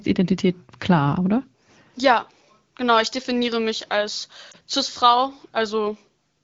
Geschlechtsidentität klar, oder? Ja, genau. Ich definiere mich als Cis-Frau, also